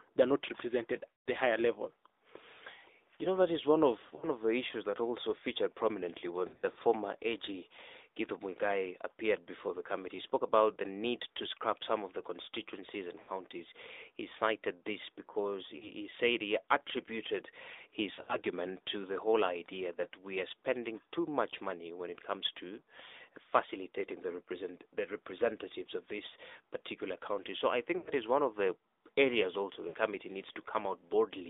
they are not represented the higher level. You know that is one of one of the issues that also featured prominently when the former AG Githu Muigai appeared before the committee. He spoke about the need to scrap some of the constituencies and counties. He cited this because he, he, said he attributed his argument to the whole idea that we are spending too much money when it comes to facilitating the represent the representatives of this particular county. So I think is one of the areas also the committee needs to come out boldly